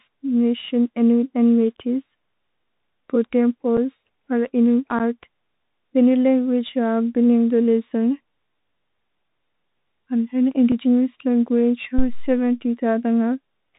First generation Inuit animatives. पोतेम्पोएस् are the Inuit art. Many languages are bilingualism. Canadian indigenous language show is सत्तर, शून्य।